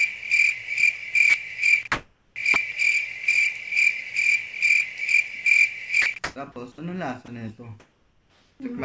Tapos, ano lasa na ito? Tikman